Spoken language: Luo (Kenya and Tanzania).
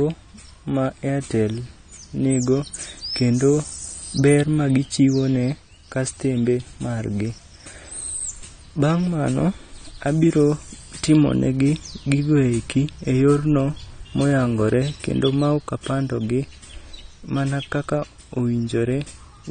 ma Airtel nigo kendo ber ma gichiwo ne kastember margi. Bang' mano, abiro timonegi gigoeki e yorno moyangore kendo ma ok apandogi mana kaka ownjore